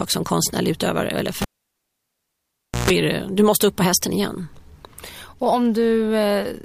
sak som konstnärlig utövare eller författare, är det, du måste upp på hästen igen. Och om du eh,